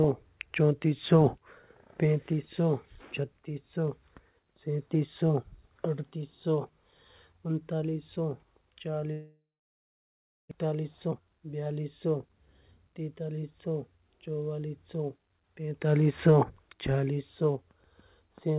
चौंतीस सौ, पैंतीस सौ, छत्तीस सौ, सैंतीस सौ, अड़तीस सौ, उनतालीस सौ, चार इकतालीस सौ, बयालीस सौ, तैंतालीस सौ, चौंतीस सौ, पैंतालीस सौ, छियालिस सौ,